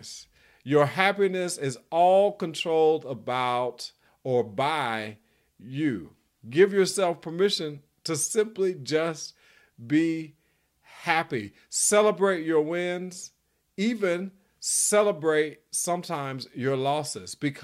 Your happiness is all controlled about or by you. Give yourself permission to simply just be happy. Celebrate your wins, even celebrate sometimes your losses,